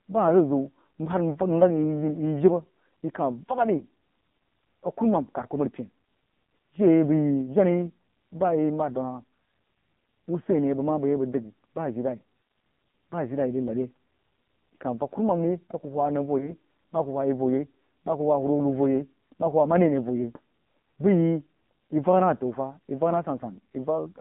Bah hah zəg ziu har lag yi jibə yi kah vakgha ri a kurumam kahd kuh aməri pen jiri a bəg jenah yi bah yi mohd bəg hah wuseni bəg mah bəi rig a bəg dəg bah ajilai yi reig lad re yi kaj vak kurumam ri kuh whah nəng voh a kuh whah yi voyai a kuh whah huruhou liu voh yai a kuh whah mare mah voh-yai bəyi yi vak nah atau fah yi vak nah asan-san yi vik